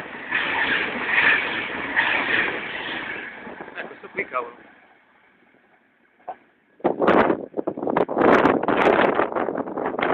Cabo.